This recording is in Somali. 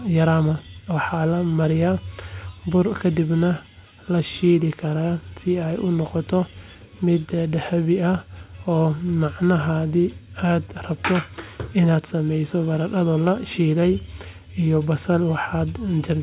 yarama waxaa la mariyaa bur kadibna la shiili karaa si ay u noqoto mid dahabi ah oo macaanhaddii aad rabto inaad sameyso barandho la shiilay iyo basal waxaad